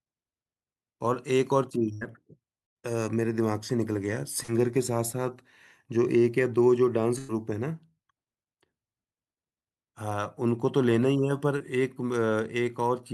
और एक और चीज है अ, मेरे दिमाग से निकल गया सिंगर के साथ साथ जो एक या दो जो डांस ग्रुप है ना हाँ उनको तो लेना ही है पर एक अ, एक और